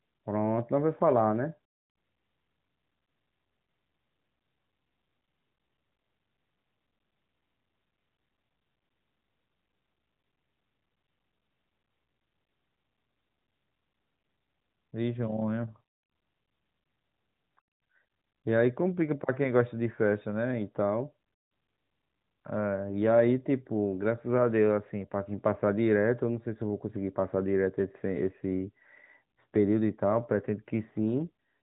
Pronto, não vai falar, né? De junho. E aí complica pra quem gosta de festa, né? E tal. É, e aí, tipo, graças a Deus, assim, pra quem passar direto, eu não sei se eu vou conseguir passar direto esse, esse, esse período e tal. Pretendo que sim.